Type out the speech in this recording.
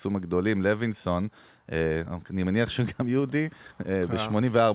הגדולים, לוינסון, אני מניח שגם יהודי, כן. ב-84